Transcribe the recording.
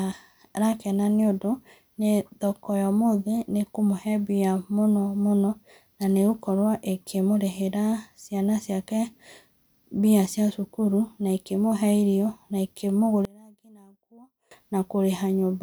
nĩarakena nĩ ũndũ thoko ya ũmũthĩ nĩ ĩkũmũhe mbia mũno mũno na nĩ ĩgũkorwo ĩkĩmũrĩhĩra ciana ciake mbia cia cukuru na ikĩmũhe irio na ikĩmũgũrira nginya nguo na kũrĩha nyũmba